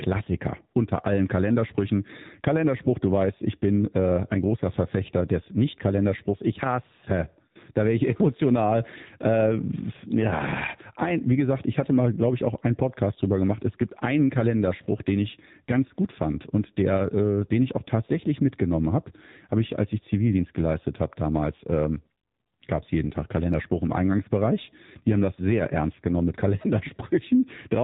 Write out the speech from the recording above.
Klassiker unter allen Kalendersprüchen. Kalenderspruch, du weißt, ich bin äh, ein großer Verfechter des Nicht-Kalenderspruchs. Ich hasse da wäre ich emotional. Äh, ja, ein, wie gesagt, ich hatte mal, glaube ich, auch einen Podcast drüber gemacht. Es gibt einen Kalenderspruch, den ich ganz gut fand und der, äh, den ich auch tatsächlich mitgenommen habe, habe ich, als ich Zivildienst geleistet habe damals, ähm, gab es jeden Tag Kalenderspruch im Eingangsbereich. Die haben das sehr ernst genommen mit Kalendersprüchen,